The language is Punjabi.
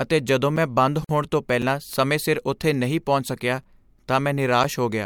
ਅਤੇ ਜਦੋਂ ਮੈਂ ਬੰਦ ਹੋਣ ਤੋਂ ਪਹਿਲਾਂ ਸਮੇਂ ਸਿਰ ਉੱਥੇ ਨਹੀਂ ਪਹੁੰਚ ਸਕਿਆ ਤਾਂ ਮੈਂ ਨਿਰਾਸ਼ ਹੋ ਗਿਆ।